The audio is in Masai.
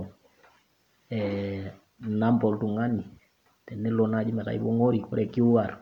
namba oltung'ani, tenelo naaji metaa ipong'ori, ore qr